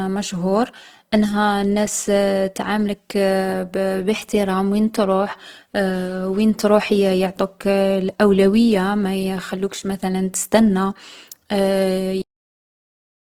مشهور أنها الناس تعاملك بـ باحترام وين تروح، وين تروح يعطوك الأولوية ما يخلوكش مثلا تستنى. هدايا،